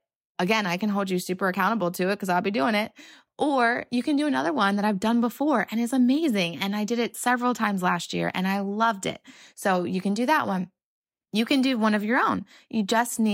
again, I can hold you super accountable to it because I'll be doing it. Or you can do another one that I've done before and is amazing. And I did it several times last year and I loved it. So you can do that one. You can do one of your own. You just